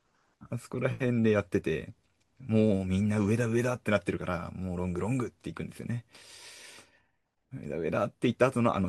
あそこら辺でやってて、もうみんな上だ上だってなってるから、もうロングロングっていくんですよね。上だ上だって言った後のあの